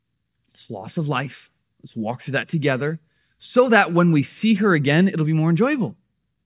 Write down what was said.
It's loss of life, Let's walk through that together so that when we see her again, it'll be more enjoyable